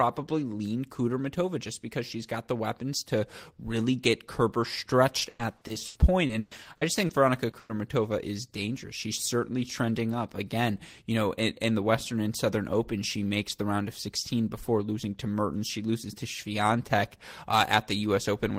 probably lean Kudermetova just because she's got the weapons to really get Kerber stretched at this point. And I just think Veronika Kudermetova is dangerous. She's certainly trending up. Again, you know, in, in the Western and Southern Open, she makes the round of 16 before losing to Mertens. She loses to Swiatek uh, at the U.S. Open,